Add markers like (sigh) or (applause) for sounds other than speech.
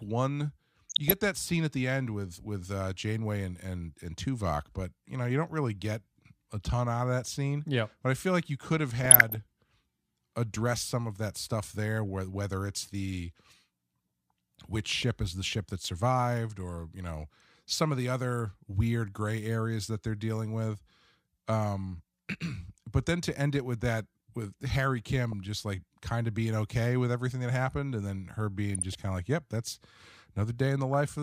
one, you get that scene at the end with with uh, Janeway and and and Tuvok, but you know you don't really get a ton out of that scene. Yeah. But I feel like you could have had addressed some of that stuff there, where, whether it's the which ship is the ship that survived, or you know some of the other weird gray areas that they're dealing with. Um, (clears throat) but then to end it with that with Harry Kim just like kind of being okay with everything that happened, and then her being just kind of like, "Yep, that's another day in the life of